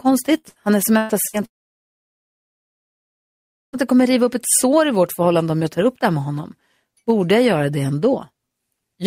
konstigt. Han smsar sent att det kommer riva upp ett sår i vårt förhållande om jag tar upp det här med honom. Borde jag göra det ändå?